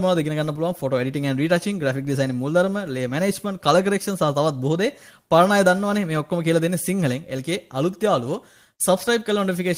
මොනවද ඉගෙන ගන්න පුළුවන් photo editing and retouching, graphic design මුල් ධර්ම, layer management, color correction සහ තවත් බොහෝ දේ. පරණ අය දන්නවනේ මේ ඔක්කොම කියලා දෙන්නේ සිංහලෙන්. LK අලුත් යාළුවෝ සබස්ටයිප් කල ොටිකේන්